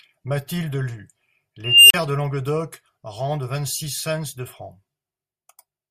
Mathilde lut : «Les terres de Languedoc rendent vingt.six cents fr.